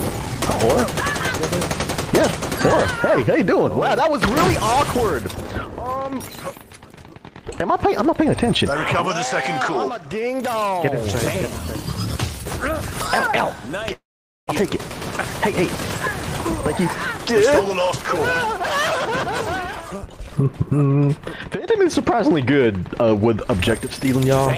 four? Yeah, four. Hey, how you doing? Wow, that was really awkward. Um... Am I paying? I'm not paying attention. I recover the second cool. I'm a ding dong. Get in Damn. Ow, ow. Get I'll take it. Hey, hey. Thank you. We stole the cool. Phantom is surprisingly good uh, with objective stealing, y'all.